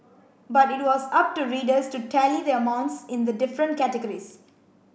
but it was up to readers to tally the amounts in the different categories